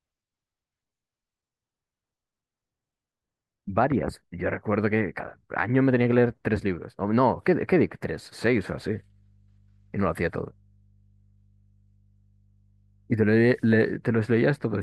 Varias. Yo recuerdo que cada año me tenía que leer tres libros. O no, ¿qué, qué di? Tres, seis o así. Y no lo hacía todo. Y te, lo le- le- te los leías todos.